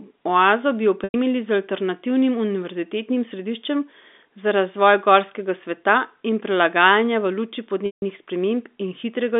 oazo bi opremili z alternativnim univerzitetnim središčem za razvoj gorskega sveta in prilagajanja v luči podnebnih sprememb in hitrega